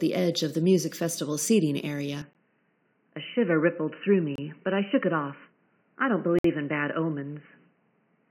the edge of the music festival seating area. A shiver rippled through me, but I shook it off. I don't believe in bad omens.